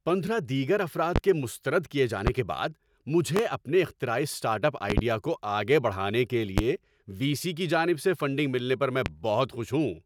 پندرہ دیگر افراد کے مسترد کیے جانے کے بعد مجھے اپنے اختراعی اسٹارٹ اپ آئیڈیا کو آگے بڑھانے کے لیے وی سی کی جانب سے فنڈنگ ملنے پر میں بہت خوش ہوں۔